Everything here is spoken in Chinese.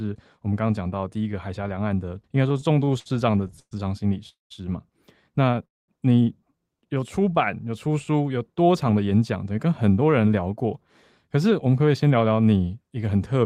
是我们刚刚讲到第一个海峡两岸的应该说重度视障的智商心理师嘛。那你有出版、有出书、有多场的演讲，等于跟很多人聊过。可是我们可以先聊聊你一个很特